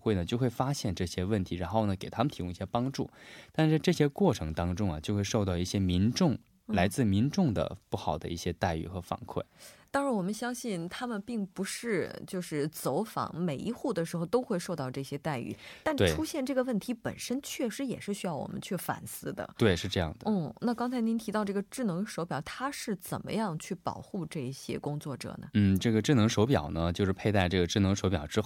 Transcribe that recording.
会呢，就会发现这些问题，然后呢给他们提供一些帮助。但是这些过程当中啊，就会受到一些民众来自民众的不好的一些待遇和反馈。当然，我们相信他们并不是就是走访每一户的时候都会受到这些待遇，但出现这个问题本身确实也是需要我们去反思的。对，是这样的。嗯，那刚才您提到这个智能手表，它是怎么样去保护这些工作者呢？嗯，这个智能手表呢，就是佩戴这个智能手表之